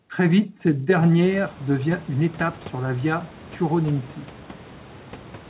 Très vite, cette dernière devient une étape sur la via Turonensis.